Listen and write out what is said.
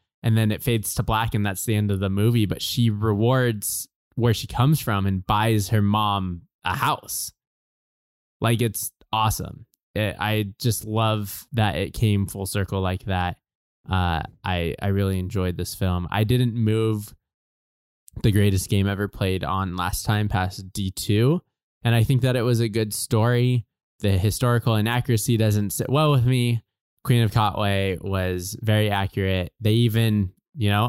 and then it fades to black and that's the end of the movie but she rewards where she comes from and buys her mom a house like it's awesome. It, I just love that it came full circle like that. Uh, I I really enjoyed this film. I didn't move the greatest game ever played on last time past D two, and I think that it was a good story. The historical inaccuracy doesn't sit well with me. Queen of Katwe was very accurate. They even, you know,